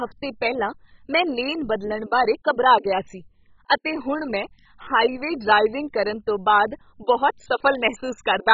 ਹਫ਼ਤੇ ਪਹਿਲਾਂ, ਮੈਂ ਲੇਨ ਬਦਲਣ ਬਾਰੇ ਘਬਰਾ ਗਿਆ ਸੀ, ਅਤੇ ਹੁਣ ਮੈਂ ਹਾਈਵੇਅ ਡ੍ਰਾਈਵਿੰਗ ਕਰਨ ਤੋਂ ਬਾਅਦ ਬਹੁਤ ਸਫ਼ਲ ਮਹਿਸੂਸ ਕਰਦਾ